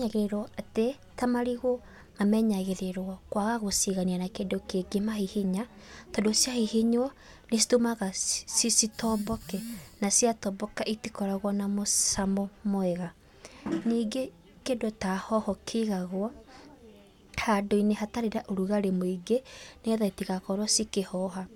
Cimenyagĩrĩrwo atĩ, ta marigũ mamenyagĩrĩrwo kwaga gũcigania na kĩndũ kĩngĩ mahihinya, tondũ ciahihinywo, nĩcitũmaga ci ci tombeke na ciatomboka itikoragwo na mũcamo mwega. Ningĩ kĩndũ ta hoho kĩigagwo handũ-inĩ hatarĩ na ũrugarĩ mũingĩ, nĩgetha citigakorwo cikĩhoha.